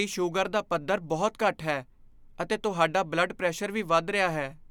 Sugar ਦਾ ਪੱਧਰ ਬਹੁਤ ਘੱਟ ਹੈ, ਅਤੇ ਤੁਹਾਡਾ ਬਲੱਡ ਪ੍ਰੈਸ਼ਰ ਵੀ ਵੱਧ ਰਿਹਾ ਹੈ।